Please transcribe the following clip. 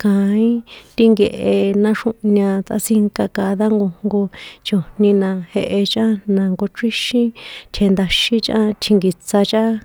kain ti nkehe náxrjónhña tꞌátsínka cada nkojnko chojni na jehe chꞌán na nkochríxín tjendaxín chꞌán tjinkitsa chꞌán